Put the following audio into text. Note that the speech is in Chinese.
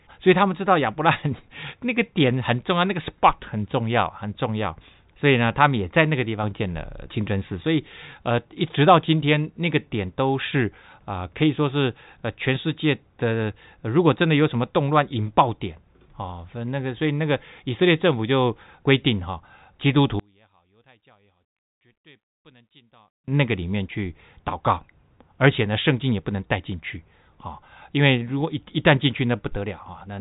所以他们知道亚伯拉罕 那个点很重要，那个 spot 很重要，很重要。所以呢，他们也在那个地方建了清真寺。所以，呃，一直到今天，那个点都是啊，可以说是呃，全世界的。如果真的有什么动乱引爆点啊，那个，所以那个以色列政府就规定哈，基督徒也好，犹太教也好，绝对不能进到那个里面去祷告，而且呢，圣经也不能带进去啊，因为如果一一旦进去，那不得了啊，那